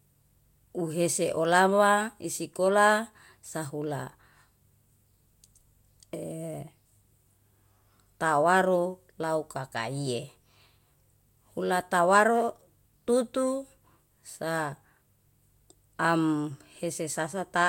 uhese olama isikola sahula. tawaru lau kakaie ulatawaru tutu sa amhese sasa